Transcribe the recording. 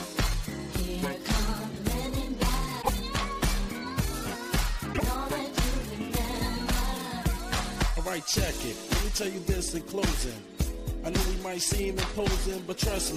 check it. Let me tell you this in closing. I know we might seem imposing, but trust